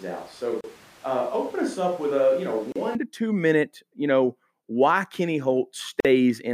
out. So uh, open us up with a, you know, one to two minute, you know, why Kenny Holt stays in